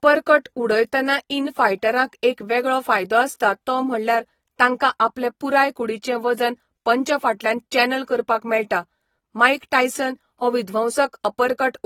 uppercut उडयतना इन फायटरांक एक वेगळो फायदो आसता तो म्हणल्यार तांकां आपलें पुराय कुडीचें वजन पंच फाटल्यान चॅनल करपाक मेळटा, माईक टायसन हो विध्वंसक अपरकट